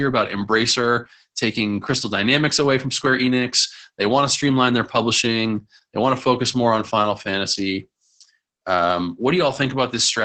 year, about Embracer taking Crystal Dynamics away from Square Enix. They want to streamline their publishing. They want to focus more on Final Fantasy. Um, what do y'all think about this